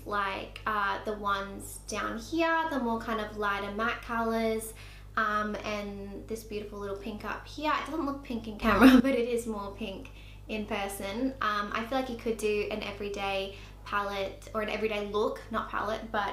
like uh, the ones down here, the more kind of lighter matte colors, um, and this beautiful little pink up here. It doesn't look pink in camera, but it is more pink in person. Um, I feel like you could do an everyday palette or an everyday look, not palette, but